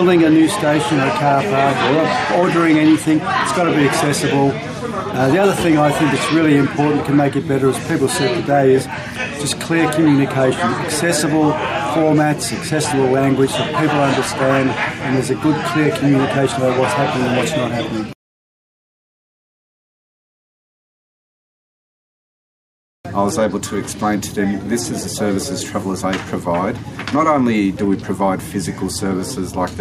building a new station, a car park, or ordering anything, it's got to be accessible. Uh, the other thing I think that's really important can make it better, as people said today, is just clear communication, accessible formats, accessible language that people understand, and there's a good, clear communication about what's happening and what's not happening. I was able to explain to them this is the services Travellers Aid provide. Not only do we provide physical services like the